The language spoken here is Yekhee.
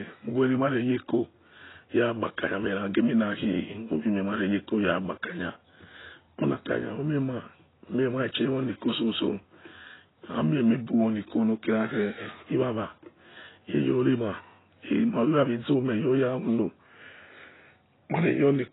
mareguere mare yieko yagba kanya menagieminakhi vimeh mareye eko ragbakanya onakanya omemamiema echie woni eko soso mamie emebu wone eko nokira khe iwawa eyonema iyawa ezomeyoyauno mare yor ne